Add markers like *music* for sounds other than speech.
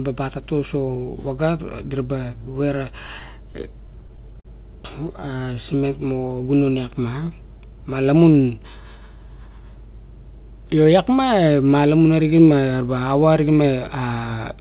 avaga dira ba vera *noise* simen moxo gunon iak ma, malamun *hesitation* io iak ma malamun arigen. era ba ava arigen *hesitation*